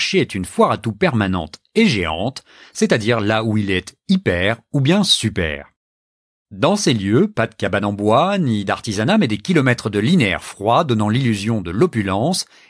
est une foire à tout permanente et géante, c'est-à-dire là où il est hyper ou bien super. Dans ces lieux, pas de cabane en bois, ni d'artisanat, mais des kilomètres de linéaire froid donnant l'illusion de l'opulence